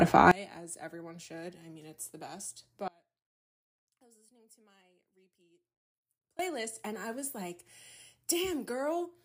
Spotify, as everyone should. I mean, it's the best. But playlist and I was like, damn, girl